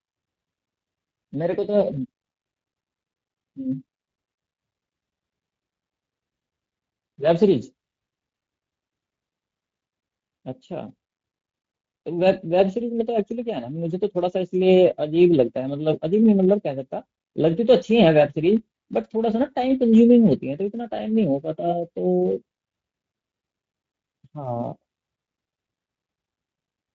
मेरे को तो वेब सीरीज अच्छा तो वेब वेब सीरीज में तो एक्चुअली क्या है ना मुझे तो थोड़ा सा इसलिए अजीब लगता है मतलब अजीब नहीं मतलब कह सकता लगती तो अच्छी है वेब सीरीज बट थोड़ा सा ना टाइम कंज्यूमिंग होती है तो इतना टाइम नहीं हो पाता तो हाँ